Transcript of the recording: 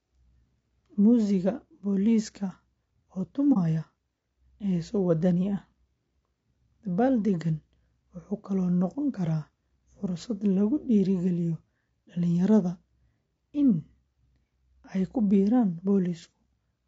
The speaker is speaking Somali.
muusigga booliiska oo tumaya heeso waddani ah; dabaaldeggan wuxuu kaloo noqon karaa fursad lagu dhiirrigeliyo dhalinyarada in ay ku biiraan booliiska,